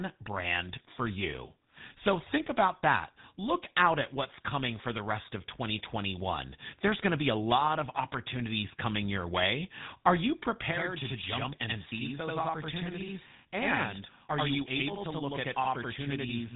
brand for you? So think about that. Look out at what's coming for the rest of 2021. There's going to be a lot of opportunities coming your way. Are you prepared to jump and seize those opportunities? And are you able to look at opportunities